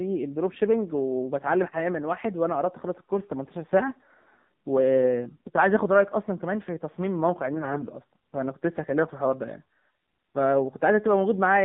في الدروب شيبنج وبتعلم حاليا من واحد وانا قربت اخلص الكورس 18 ساعه وكنت عايز اخد رايك اصلا كمان في تصميم الموقع اللي انا عامله اصلا فانا كنت لسه هكلمك في الحوار ده يعني ف- وكنت عايزك تبقى موجود معايا